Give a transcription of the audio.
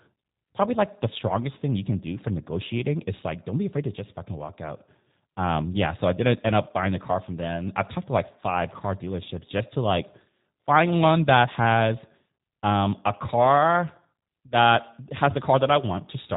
probably like the strongest thing you can do for negotiating is like don't be afraid to just fucking walk out. Um, yeah, so I didn't end up buying the car from them. I've talked to like five car dealerships just to like find one that has um, a car that has the car that I want to